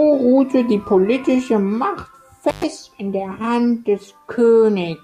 ruhte die politische Macht fest in der Hand des Königs.